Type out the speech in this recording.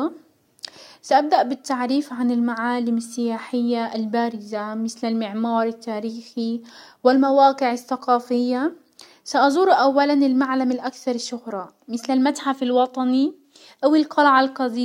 سابدأ بالتعريف عن المعالم السياحية البارزة مسل المعمار التاريخي والمواقع الثقافية، سازور اولا المعلم الاكثر شهرة مثل المتحف الوطني او القلعة القديمة